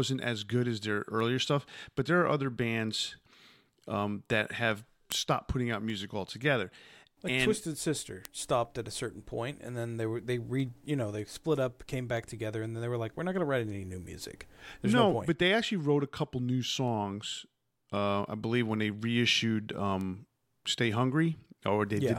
wasn't as good as their earlier stuff. But there are other bands um, that have stopped putting out music altogether. Like and, Twisted Sister stopped at a certain point, and then they were they re you know they split up, came back together, and then they were like, we're not going to write any new music. There's no, no but they actually wrote a couple new songs. Uh, I believe when they reissued um, "Stay Hungry," or they yeah.